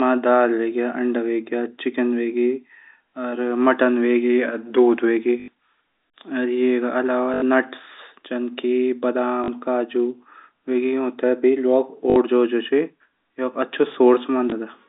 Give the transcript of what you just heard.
दाल हवेग्याई अंडा हवेग्या चिकन हवेग्या मटन हवेग्या दूध वहगेया ये अलावा नटस बदाम काजु यू थै भी लोग ऊर्जा वजह से अछू श्रोरस मदंदा।